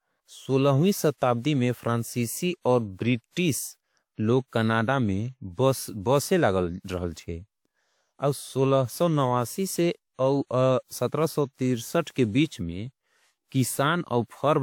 सोलहवीं वीं शताब्दी में फ़्रांसीसी और। ब्रिटिश लोग कनाडा में बसे रहल छे। अठारह सौ सड़सठ में ब्रिटिश संसद। में ब्रिटिश उत्तरी अमेरिका। अधिनियम